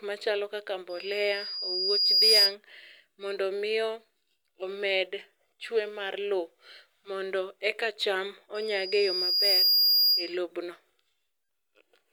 machalo kaka mbolea ,owuoch dhiang', mondo miyo omed chwe mar lowo mondo eka cham onyagi eyoo maber elobno.